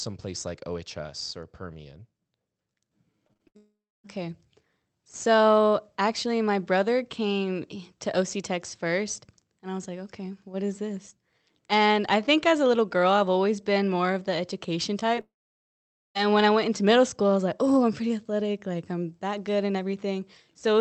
some place like OHS or Permian? Okay. So actually, my brother came to OC Techs first, and I was like, okay, what is this? And I think as a little girl, I've always been more of the education type. then when I went into middle school, I was like, oh, I'm pretty athletic. Like, I'm that good and everything. So it